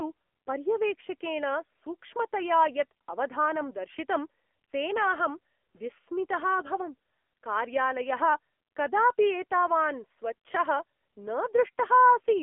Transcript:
पर्यवेक्षकेण सूक्ष्मतया यत् अवधानं दर्शितं तेन अहं विस्मितः अभवम्। कार्यालयः कदापि एतावान् स्वच्छः न दृष्टः आसीत्!